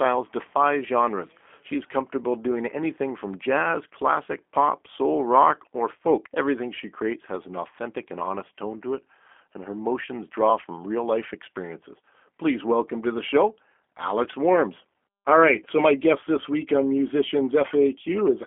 styles defy genres. She's comfortable doing anything from jazz, classic, pop, soul, rock, or folk. Everything she creates has an authentic and honest tone to it, and her emotions draw from real life experiences. Please welcome to the show, Alex Worms. All right. So my guest this week on Musicians FAQ is